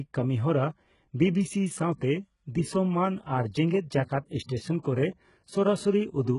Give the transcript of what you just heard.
ᱠᱟᱹᱢᱤᱦᱚᱨᱟ ᱵᱤᱵᱤᱥᱤ ᱥᱟᱣᱛᱮ ᱫᱤᱥᱚᱢᱟᱱ ᱟᱨ ᱡᱮᱜᱮᱫ ᱡᱟᱠᱟᱛ ᱥᱴᱮᱥᱚᱱ ᱠᱚᱨᱮ ᱥᱚᱨᱟᱥᱚᱨᱤ ᱩᱫᱩᱜ